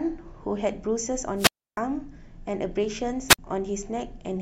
who had bruises on arm and abrasions on his neck and